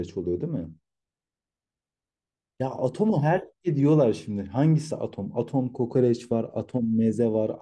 oluyor değil mi? Ya atomu Atom. her şey diyorlar şimdi. Hangisi atom? Atom kokoreç var, atom meze var,